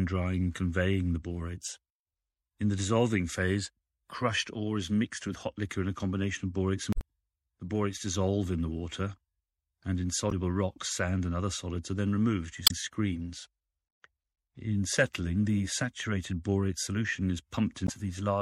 drying, conveying the borates. In the dissolving phase, crushed ore is mixed with hot liquor in a combination of borates The borates dissolve in the water, and insoluble rocks, sand, and other solids are then removed using screens. In settling, the saturated borate solution is pumped into these large